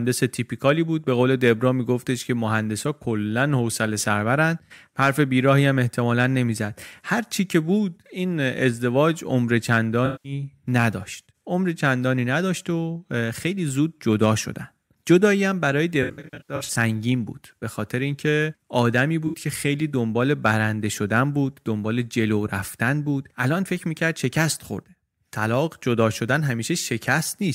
تیپیکالی بود به قول دبرا میگفتش که ها کلا حوصل سربرند حرف بیراهی هم احتمالا نمیزد هر چی که بود این ازدواج عمر چندانی نداشت عمر چندانی نداشت و خیلی زود جدا شدن جدایی هم برای دبرای مقدار سنگین بود به خاطر اینکه آدمی بود که خیلی دنبال برنده شدن بود دنبال جلو رفتن بود الان فکر میکرد شکست خورده طلاق جدا شدن همیشه شکست